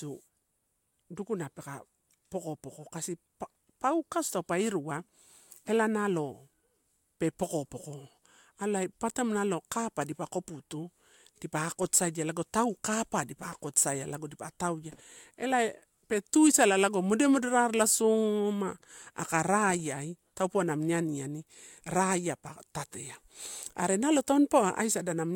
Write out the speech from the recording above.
dukuna peka pokopoko kasi pau kakasu taupe irua ela nalo pe pokopoko alai papara taim nalo kapa dipa koputu, dipa akoto saidia lago tau kapai dipa akotosaia, lago dipa tauia. Elai pe tuisala lago mode moderaesoma aka raiai, taupauwa amini aniani raia pa tate, are nalo tonpouwa aisa danamini